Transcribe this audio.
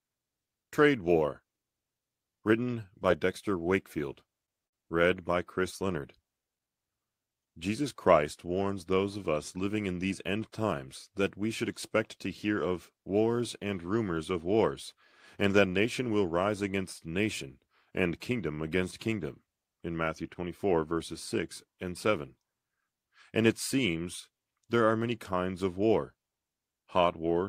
Trade War. Written by Dexter Wakefield. Read by Chris Leonard. Jesus Christ warns those of us living in these end times that we should expect to hear of wars and rumors of wars, and that nation will rise against nation, and kingdom against kingdom, in Matthew 24, verses 6 and 7. And it seems there are many kinds of war hot war,